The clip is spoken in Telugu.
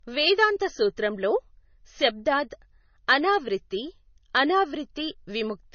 వేదాంత సూత్రంలో శబ్ధాద్ అనావిృత్థి అనావిృత్థి విముక్తి.